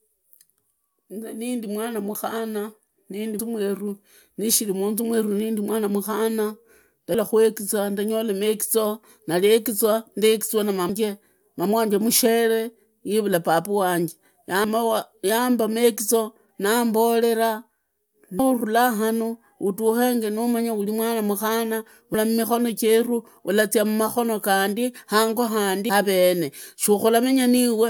Inze nindi mwana mukhana, nindi munzu mweru, nishiri munzu mweru, nishiri mwana mukhana ndanyora megizo, ndaegizwa na mama wanje, mama wanje mushere yubila papa wanje, yamba mawa, yamba maegizoo, naamborera nuvulaa hanu udukenge numanyi uri mwana mukana, uravula mumikono cheruu, urazia mamahono gandi, ango handi hareene shukuramenya niive,